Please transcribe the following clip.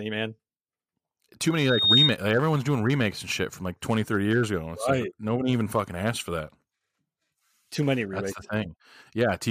man too many like remake. Like, everyone's doing remakes and shit from like 20, 30 years ago. It's right. Like, nobody even fucking asked for that. Too many remakes. That's the thing. Yeah, TV